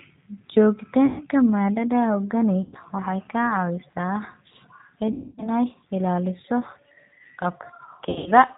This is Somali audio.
Joogitaanka maadada organic waxay ka caawisaa ciidda inay ilaaliso qaabkeeda